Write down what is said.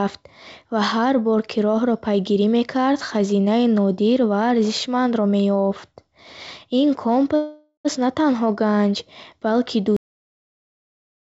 рафт ва ҳар бор ки роҳро пайгирӣ мекард, хазинаи нодир ва арзишмандро меёфт. Ин компас на танҳо ганҷ, балки